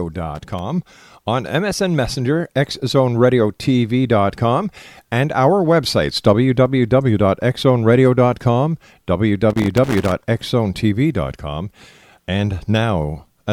On MSN Messenger, xzoneradiotv.com. And our websites, www.xzoneradio.com, www.xzonetv.com. And now,